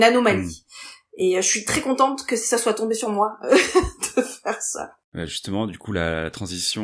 anomalie. Hmm. Et euh, je suis très contente que ça soit tombé sur moi euh, de faire ça. Bah, justement, du coup, la, transition